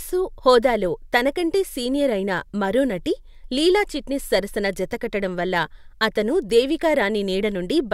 హోదాలో తనకంటే సీనియర్ అయిన మరో నటి లీలా చిట్నిస్ సరసన జతకట్టడం వల్ల అతను దేవికా రాణి నీడనుండి